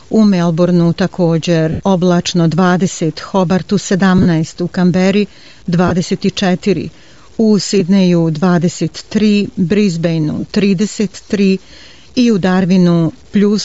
u Melbourneu također oblačno 20, Hobartu 17, u Kamberi 24, u Sidneju 23, Brisbaneu 33 i u Darwinu pljuskovi